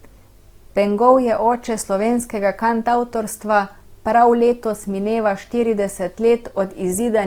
Pengov je oče slovenskega kantavtorstva, prav letos mineva štirideset let od izida